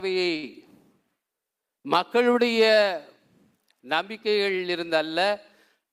பார்வையை மக்களுடைய நம்பிக்கைகளில் இருந்தல்ல